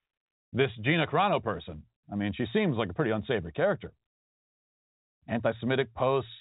This Gina Carano person, I mean, she seems like a pretty unsavory character anti Semitic posts,